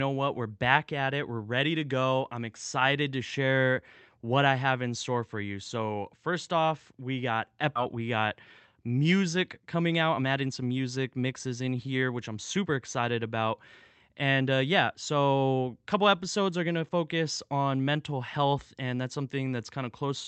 know what? We're back at it. We're ready to go. I'm excited to share what I have in store for you. So, first off, we got out. We got music coming out. I'm adding some music mixes in here, which I'm super excited about. And uh, yeah, so a couple episodes are going to focus on mental health, and that's something that's kind of close